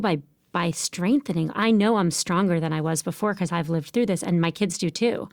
by by strengthening. I know I'm stronger than I was before because I've lived through this and my kids do too.